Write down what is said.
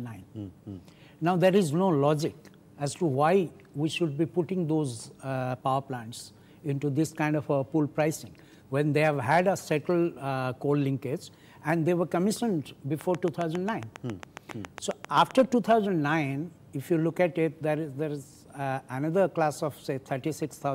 Mm -hmm. Now there is no logic as to why we should be putting those uh, power plants into this kind of a pool pricing when they have had a settled uh, coal linkage and they were commissioned before 2009. Mm -hmm. So after 2009, if you look at it, there is there is uh, another class of say 36,000